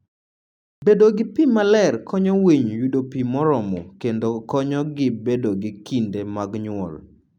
Bedo gi pi maler konyo winy yudo pi moromo kendo konyogi bedo gi kinde mag nyuol.